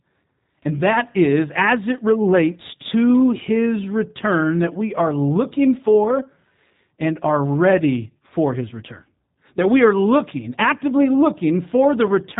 and that is as it relates to his return that we are looking for and are ready for his return that we are looking, actively looking for the return